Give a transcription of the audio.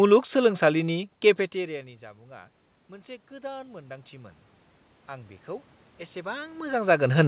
मुलुगसोलोंसालिनि केफेटेरियानि जामुंआ मोनसे गोदान मोनदांथिमोन। आं बेखौ एसेबां मोजां जागोन